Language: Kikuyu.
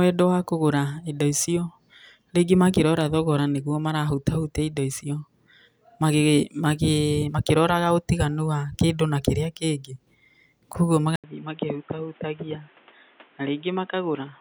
wendo wa kũgũra indo icio, rĩngĩ makĩrora thogoro nĩguo marahutahutia indo icio, magĩ magĩ makĩroraga ũtiganu wa kĩndũ na kĩrĩa kĩngĩ, kwoguo magathiĩ makĩhutahutagia, na rĩngĩ makagũra